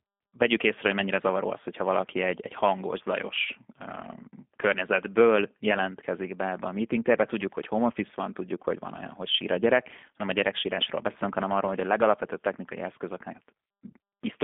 vegyük észre, hogy mennyire zavaró az, hogyha valaki egy, egy hangos, zajos ö, környezetből jelentkezik be ebbe a meeting térbe. Tudjuk, hogy home office van, tudjuk, hogy van olyan, hogy sír a gyerek, hanem a gyerek sírásról beszélünk, hanem arról, hogy a legalapvetőbb technikai eszközöknek